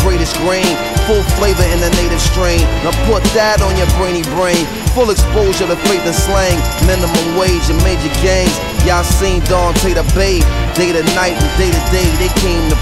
greatest grain. Full flavor in the native strain. Now put that on your brainy brain. Full exposure to faith and slang. Minimum wage and major gains. Y'all seen Dante the babe. Day to night and day to day. They came to